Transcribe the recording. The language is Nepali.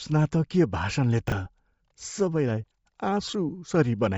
स्नातकीय भाषणले त सबैलाई आँशुसरी